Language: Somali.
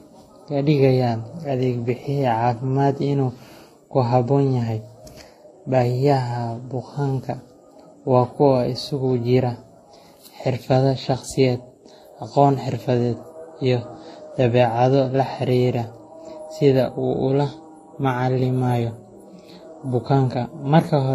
dhigaya adeeg bixiye caafimaad inuu ku habboon yahay baahiyaha bukaanka waa kuwo isugu jira xirfado shaqsiyadeed, aqoon xirfadeed, iyo dabeecado la xiriira sida uu ula macaamilayo bukaanka. Marka